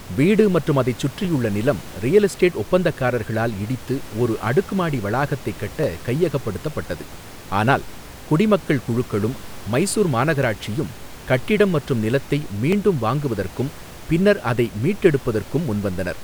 வீடு மற்றும் அதைச் சுற்றியுள்ள நிலம் ரியல் எஸ்டேட் ஒப்பந்தக்காரர்களால் இடித்து ஒரு அடுக்குமாடி வளாகத்தை கட்ட கையகப்படுத்தப்பட்டது, ஆனால் குடிமக்கள் குழுக்களும் மைசூர் மாநகராட்சியும் கட்டிடம் மற்றும் நிலத்தை மீண்டும் வாங்குவதற்கும் பின்னர் அதை மீட்டெடுப்பதற்கும் முன்வந்தனர்,